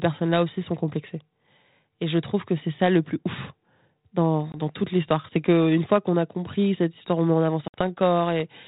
personnes-là aussi sont complexées. Et je trouve que c'est ça le plus ouf dans, dans toute l'histoire. C'est qu'une fois qu'on a compris cette histoire, on met en avant certains corps et,